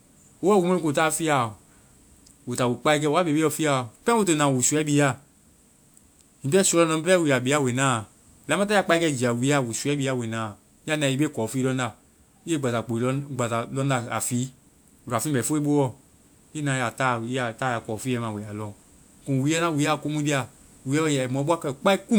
Wo bɛ wíu mɛ nu kuŋ ta fiaɔ, woi ta woi kpaikɛ. Woa bebeb lɔɔ fiaɔ, pɛŋ woi to na, woi súuɛ bia. Hiŋi pɛ suuɛ lɔŋndɛ mu, woi na a. Lamataŋ ya kpaikɛ jia wúuɛ a, woi súuɛ bia woi na a. Ya nae, i be kɔfii lɔŋ da. I be gbassa kpoi-gbassa lɔŋ da- a fii. Luafeŋ bɛ fo i boɔ. I na i ya taa. I ya taa kɔfiiɛ ma, woi a ya lɔŋ. Komu wúuɛ, na wúuɛ a komu lia, wúuɛ wae, ai mɔ bɔ wa kɛ kpae